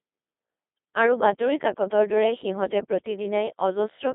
আৰু বাতৰি কাকতৰ দৰে সিহঁতে প্ৰতি দিনাই অজস্ৰ